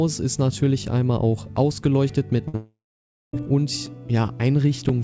aus ist natürlich einmal auch ausgeleuchtet mit und ja, Einrichtung